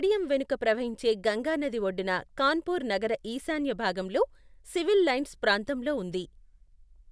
వెనుక ప్రవహించే గంగా నది ఒడ్డున కాన్పూర్ నగర ఈశాన్య భాగంలో సివిల్ లైన్స్ ప్రాంతంలో ఉంది.